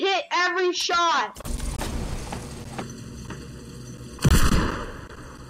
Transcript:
hit every shot.